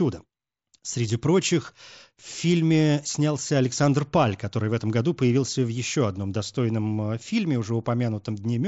чудо? Среди прочих, в фильме снялся Александр Паль, который в этом году появился в еще одном достойном э, фильме, уже упомянутом «Дне